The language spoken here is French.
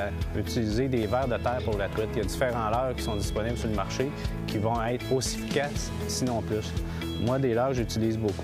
utiliser des vers de terre pour la truite. Il y a différents leurres qui sont disponibles sur le marché qui vont être aussi efficaces, sinon plus. Moi, des leurres, j'utilise beaucoup.